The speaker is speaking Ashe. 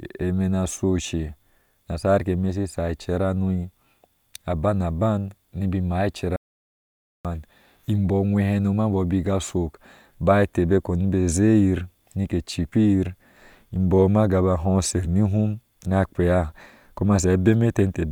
eme na shii oshe nasar keme shishaai icer hano abana ban nimbi maa icer ban. mbɔɔ a ŋwehano mbɔɔ bika shok baya eteh, be zeeyir ne cikkpiyir mbɔɔ na kaba hɔɔsher ni hum na kpiia kuma sha beme teh, te